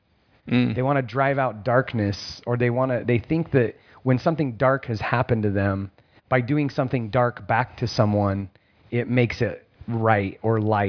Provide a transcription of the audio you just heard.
Mm. They want to drive out darkness, or they want to. They think that when something dark has happened to them, by doing something dark back to someone, it makes it right or light.